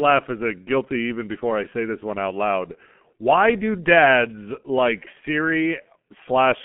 laugh is a guilty even before I say this one out loud. Why do dads like Siri slash